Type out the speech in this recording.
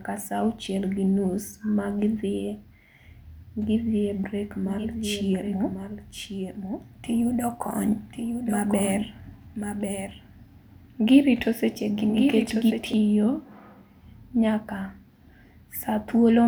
sauchiel gi nus, magidhi gidhie break mar chiemo tiyudo kony maber. Girito sechegi nikech gitio nyaka saa thuolo